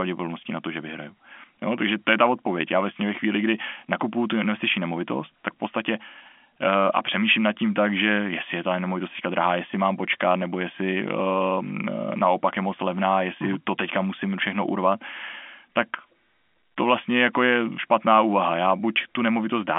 pravděpodobností na to, že vyhraju. Jo, takže to je ta odpověď. Já vlastně ve chvíli, kdy nakupuju tu investiční nemovitost, tak v podstatě eh, a přemýšlím nad tím tak, že jestli je ta nemovitost teďka drahá, jestli mám počkat, nebo jestli uh, naopak je moc levná, jestli mhm. to teďka musím všechno urvat, tak to vlastně jako je špatná úvaha. Já buď tu nemovitost